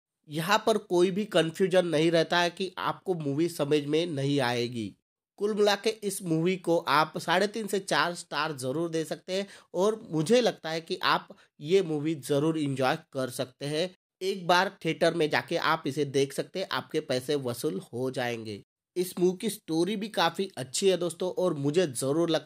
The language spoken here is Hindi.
यहाँ पर कोई भी कन्फ्यूजन नहीं रहता है कि आपको मूवी समझ में नहीं आएगी कुल मिला के इस मूवी को आप साढ़े तीन से चार स्टार ज़रूर दे सकते हैं और मुझे लगता है कि आप ये मूवी ज़रूर इंजॉय कर सकते हैं एक बार थिएटर में जाके आप इसे देख सकते हैं आपके पैसे वसूल हो जाएंगे इस मूवी की स्टोरी भी काफ़ी अच्छी है दोस्तों और मुझे ज़रूर लगता